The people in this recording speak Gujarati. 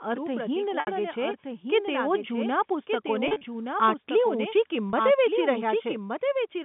એટલું પ્રતિકૂળ અને અર્થહીન લાગે છે કે તેઓ જૂના પુસ્તકોને આટલી ઊંચી કિંમતે વેચી રહ્યા છે.